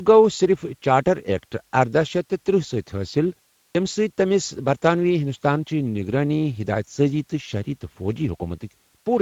گو٘و صرف charter act ارداہ شیتھ تٕتٕرہ سۭتۍ حٲصل یٔمہِ تمِس تمام برطانوی ہندوستانچہِ ' نِگرٲنی ، ہیدایت سازی تہٕ شہری تہٕ فوجی حکومتُك ' پوٗرٕ